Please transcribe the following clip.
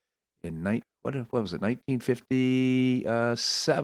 in 19, what, what was it, 1957,